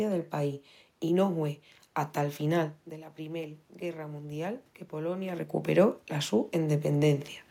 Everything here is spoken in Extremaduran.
del país, i no hue hata'l final dela Primel Guerra Mundial que Polonia recuperó la su endependencia.